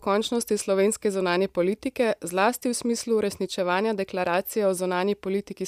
pokončnosti slovenske zunanje politike, zlasti v smislu uresničevanja deklaracije o zunanji politiki